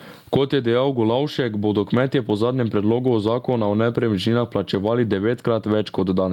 Kot je dejal Golavšek, bodo kmetje po zadnjem predlogu zakona o nepremičninah plačevali devetkrat več kot